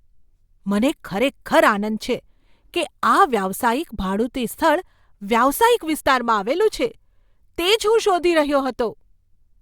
મને ખરેખર આનંદ છે કે આ વ્યવસાયિક ભાડુતી સ્થળ વ્યવસાયિક વિસ્તારમાં આવેલું છે. તે જ હું શોધી રહ્યો હતો.